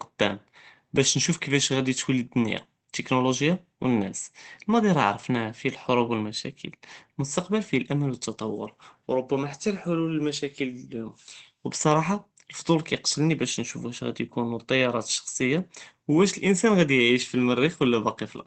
ללקדאם באש נשוף כיפאש גאדי טולי אלדוניה אלטכנולוגיה ו אלנאס, אלמאד'י ראה ערפנאה פיה אלח'רוב ואלמשاكل, אלמוסטאקבל פיה אלאמן ואלת'ת'ור ו רבמא חתא אלחלול למשاكل או בסרחה אלפדול קיקטלני באש נשוף אש גאדי יכונו אלטיאראט אלשחסיה, ו ווש אלאנסן גאדי יעיש פי אלמריח וולה באקי פי